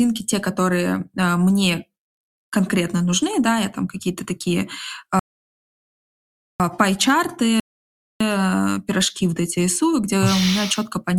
те, которые э, мне конкретно нужны, да, я там какие-то такие э, пай-чарты, э, пирожки вот эти рисую, где у меня четко